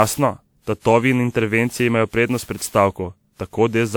Jasno, tatovi in intervencije imajo prednost pred stavko, tako de